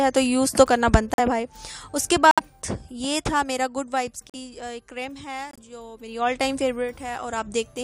है तो यूज़ तो करना बनता है भाई उसके बाद ये था मेरा गुड वाइब्स की क्रीम है जो मेरी ऑल टाइम फेवरेट है और आप देखते